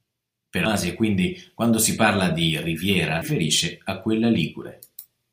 Per antonomasia, quindi quando si parla di "Riviera", riferisce a quella ligure.